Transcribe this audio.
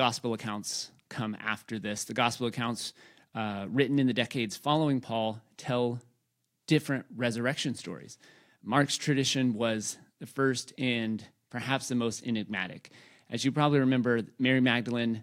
gospel accounts come after this the gospel accounts uh, written in the decades following Paul tell different resurrection stories Mark's tradition was the first and perhaps the most enigmatic. As you probably remember, Mary Magdalene,